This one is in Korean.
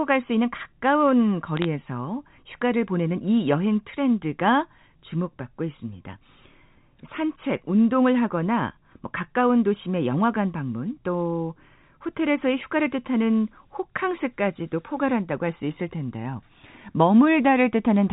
갈 수 있는 가까운 거리에서 휴가를 보내는 이 여행 트렌드가 주목받고 있습니다. 산책, 운동을 하거나 뭐 가까운 도심의 영화관 방문 또 호텔에서의 휴가를 뜻하는 호캉스까지도 포괄한다고 할 수 있을 텐데요. 머물다를 뜻하는